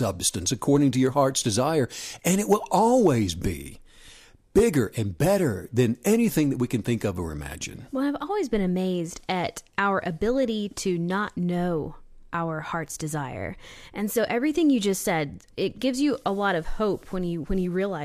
substance according to your heart's desire, and it will always be bigger and better than anything that we can think of or imagine. Well, I've always been amazed at our ability to not know our heart's desire. And so everything you just said, it gives you a lot of hope when you when you realize